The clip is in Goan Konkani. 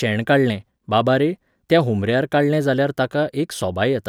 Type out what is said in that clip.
शेण काडलें, बाबा रे, त्या हुमऱ्यार काडलें जाल्यार ताका एक सोबाय येताली.